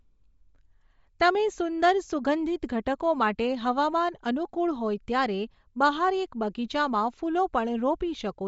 તમે સુંદર સુગંધિત ઘટકો માટે હવામાન અનુકૂળ હોય ત્યારે બહાર એક બગીચામાં ફૂલો પણ રોપી શકો